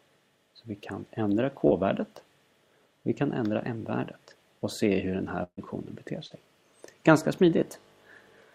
Så vi kan ändra k-värdet, vi kan ändra m-värdet och se hur den här funktionen beter sig. Ganska smidigt.